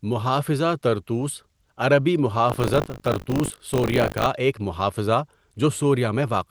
محافظہ طرطوس عربی مُحَافَظَة طَرْطُوس سوریہ کا ایک محافظہ جو سوریہ میں واقع